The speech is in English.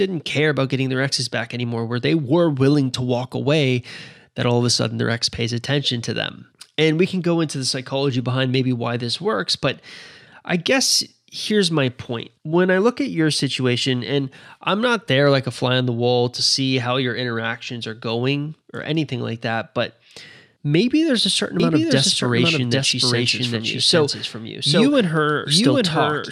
didn't care about getting their exes back anymore, where they were willing to walk away, that all of a sudden their ex pays attention to them. And we can go into the psychology behind maybe why this works, but I guess here's my point. When I look at your situation, and I'm not there like a fly on the wall to see how your interactions are going or anything like that, but maybe there's a certain amount of desperation that she senses from you. So you and her still talk,